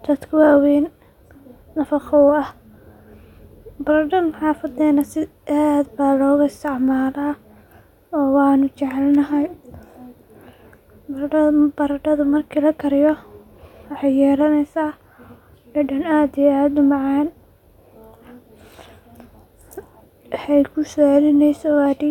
dadka waweyn nafaqo uah, baradadhan xafadenah sii aad baa loga istacmala oo waynu jecelnahay, baradadhan marki lakariyo waxay yelaneysa dadan aad iyo aad umacan, waxay kusiyadineyso waa